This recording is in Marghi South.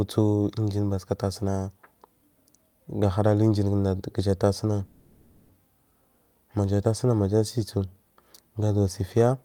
lagutsu ɛngine bathuka tasuna gahura lusngne kuja tasunagu maja tasunag majasibu gasuwasafiya